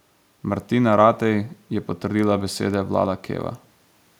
Martina Ratej je potrdila besede Vlada Keva.